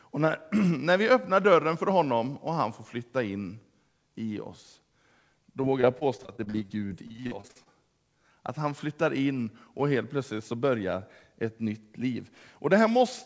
Och när, när vi öppnar dörren för honom och han får flytta in, i oss, då vågar jag påstå att det blir Gud i oss. Att han flyttar in och helt plötsligt så börjar ett nytt liv. Och det här måste